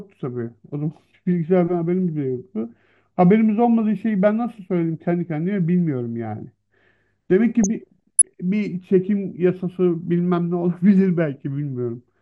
yoktu tabii. O zaman bilgisayardan haberimiz bile yoktu. Haberimiz olmadığı şeyi ben nasıl söyledim kendi kendime bilmiyorum yani. Demek ki bir, bir çekim yasası bilmem ne olabilir belki bilmiyorum.